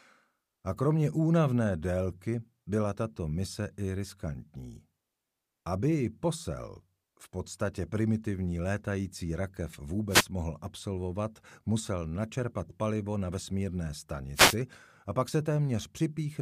A kromě únavné délky byla tato mise i riskantní. Aby ji posel v podstatě primitivní létající rakev vůbec mohl absolvovat, musel načerpat palivo na vesmírné stanici a pak se téměř připíchnout